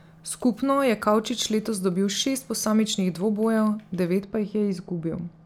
Skupno je Kavčič letos dobil šest posamičnih dvobojev, devet pa jih je izgubil.